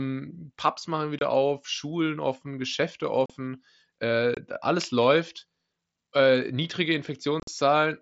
Ähm, Pubs machen wieder auf, Schulen offen, Geschäfte offen, äh, alles läuft äh, niedrige Infektionszahlen